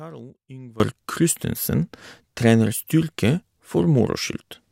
Carl Yngvar Christensen trener styrke for moro skyld.